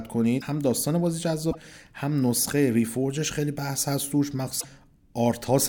کنید هم داستان بازی جذابه هم نسخه ریفورجش خیلی بحث هست توش مخصوصا آرتاس